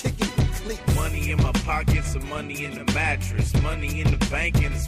kicking pockets some money in the mattress. Money in the bank and it's